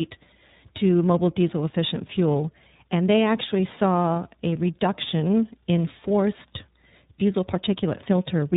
to Mobil diesel efficient fuel. And they actually saw a reduction in forced diesel particulate filter